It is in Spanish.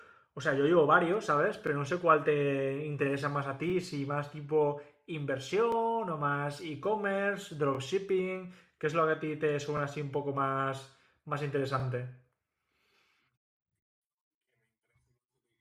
o sea, yo digo varios, ¿sabes? Pero no sé cuál te interesa más a ti, si más tipo inversión o más e-commerce, dropshipping? ¿Qué es lo que a ti te suena así un poco más, más interesante?